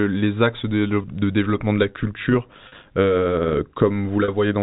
les axes de, développement de la culture, euh, comme vous la voyez dans